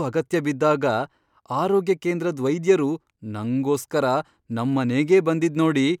ಅಗತ್ಯ ಬಿದ್ದಾಗ ಆರೋಗ್ಯ ಕೇಂದ್ರದ್ ವೈದ್ಯರು ನಂಗೋಸ್ಕರ ನಮ್ಮನೆಗೇ ಬಂದಿದ್ನೋಡಿ